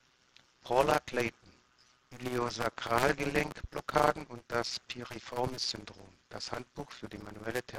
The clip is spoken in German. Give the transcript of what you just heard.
Paula Clayton: "Iliosakralgelenk-Blockaden und das Piriformis-Syndrom: Das Handbuch für die manuelle